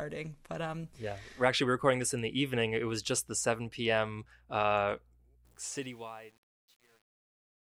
starting. But um, yeah, we're actually recording this in the evening. It was just the 7 p.m. Uh, citywide cheering for the healthcare